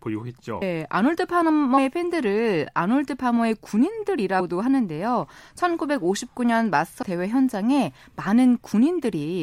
보이고 있죠. 네, 아놀드 파머의 팬들을 아놀드 파머의 군인들이라고도 하는데요. 1959년 마스터스 대회 현장에 많은 군인들이